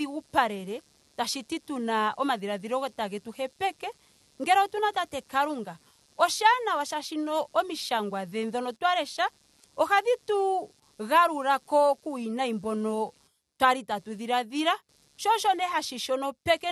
dhigupalele. tashiti tuna omadhiladhilo tagetu hepeke. ngele tuna tate kalunga oshanawa molwaashoka omishangwa dhe dhoka twa lesha ohadhi tu galulako kuuwinayi mboka kwali tatu dhiladhila. sho osho nokuli hashi shonopeke